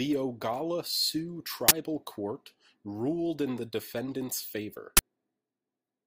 Oglala Sioux Tribal Court ruled in the defendants' favor.